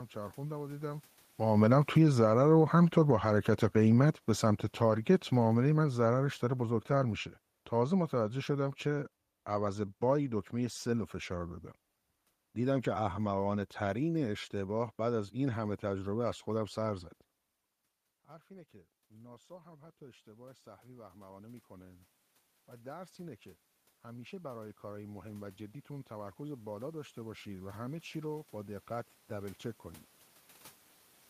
چرخوندم و دیدم معاملم توی ضرر و همینطور با حرکت قیمت به سمت تارگت معامله من ضررش داره بزرگتر میشه تازه متوجه شدم که عوض بای دکمه سل و فشار دادم دیدم که احمقانه ترین اشتباه بعد از این همه تجربه از خودم سر زد حرف اینه که ناسا هم حتی اشتباه صحوی و احمقانه میکنه و درس اینه که همیشه برای کارهای مهم و جدیتون تمرکز بالا داشته باشید و همه چی رو با دقت دبل چک کنید.